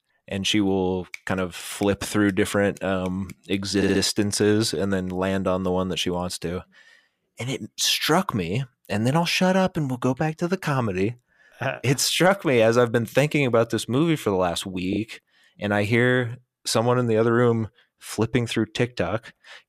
and she will kind of flip through different um, existences and then land on the one that she wants to. And it struck me, and then I'll shut up and we'll go back to the comedy. it struck me as I've been thinking about this movie for the last week, and I hear someone in the other room flipping through TikTok.